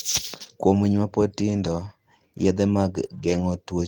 Kuom winy ma pod tindo, yedhe mag geng'o kute